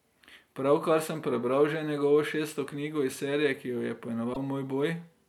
Pravkar sem prebral že njegovo šesto knjigo iz serije, ki jo je poimenoval Moj boj.